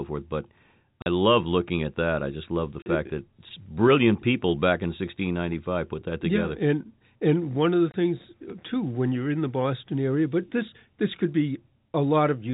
forth. But I love looking at that. I just love the fact uh, that brilliant people back in 1695 put that together. Yeah, and and one of the things too, when you're in the Boston area, but this this could be a lot of